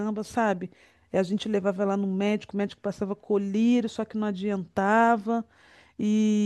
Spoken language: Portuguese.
sabe? E a gente levava ela no médico, o médico passava colírio, só que não adiantava. E,